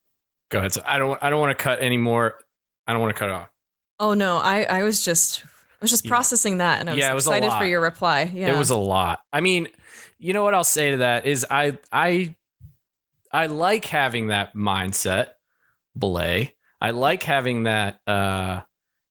Go ahead. So I don't. I don't want to cut anymore. I don't want to cut off. Oh no! I I was just I was just processing yeah. that, and I was, yeah, was excited for your reply. Yeah, it was a lot. I mean, you know what I'll say to that is I I I like having that mindset, Bley. I like having that. uh,